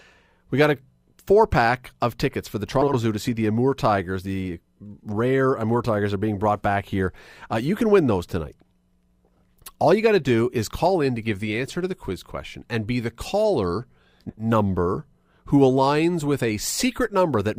we got a four pack of tickets for the Toronto Zoo to see the Amur Tigers. The rare Amur Tigers are being brought back here. Uh, you can win those tonight. All you got to do is call in to give the answer to the quiz question and be the caller number who aligns with a secret number that